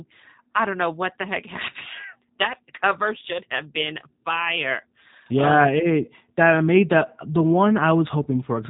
i don't know what the heck happened that cover should have been fire yeah, um, it, that made that the one I was hoping for because